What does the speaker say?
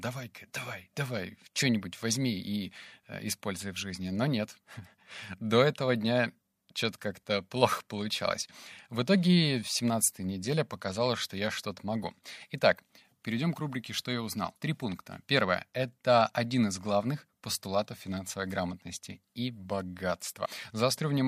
давай-ка, давай, давай, что-нибудь возьми и э, используй в жизни. Но нет. До этого дня что-то как-то плохо получалось. В итоге 17-я неделя показала, что я что-то могу. Итак, Перейдем к рубрике «Что я узнал?». Три пункта. Первое. Это один из главных постулатов финансовой грамотности и богатства. Заострю